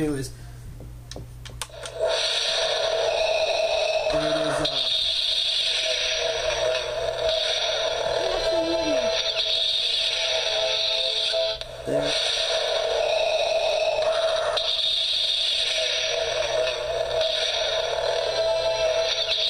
anyways, Alright,